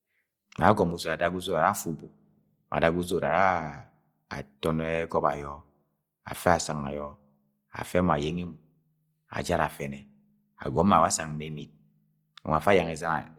ma agọmọ uzod ada ga uzod ara afe ubu, ma ada ga uzod ara atọn ẹgọp ayọ, afẹ asanga ayọ, afẹ mọ ayenye mọ, ajat afẹnẹ agọm mọ awa asang ma imit agọmọ afa ayang